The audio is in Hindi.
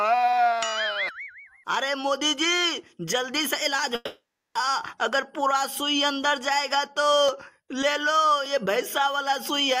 है अरे मोदी जी जल्दी से इलाज अगर पूरा सुई अंदर जाएगा तो ले लो ये भैंसा वाला सुई